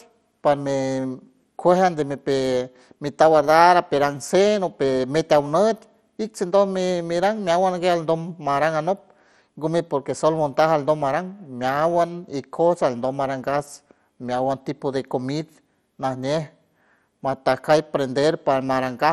parme cuejan de me pe mitad guardara peeranseno per metan not its sidon me meran meawuand guer aldont maram anot gumen porque sormontaja al dont muaran meawuand ikos al dont marangas meawuand tipo de comida najñe martajiar prender paranarangas